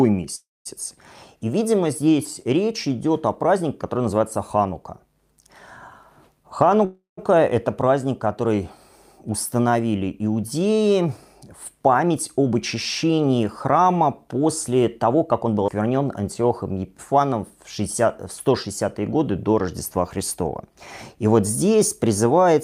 месяц. И, видимо, здесь речь идет о празднике, который называется Ханука. Ханука – это праздник, который установили иудеи – в память об очищении храма после того, как он был осквернен Антиохом Епифаном в, 60, в 160-е годы до Рождества Христова. И вот здесь призывается